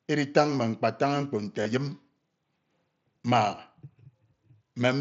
editan nune mkpatan̄ade mkpo nte eynin na nime